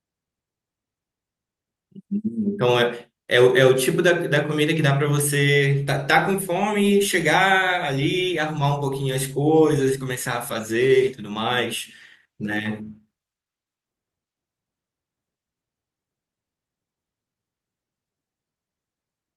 Então, é, é, o é o tipo da, da comida que dá pra você tá, tá com fome, chegar ali, arrumar um pouquinho as coisas, começar a fazer e tudo mais, né?